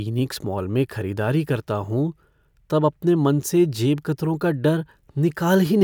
Phoenix mall में खरीदारी करता हूँ तब अपने मन से जेबकतरों का डर निकाल ही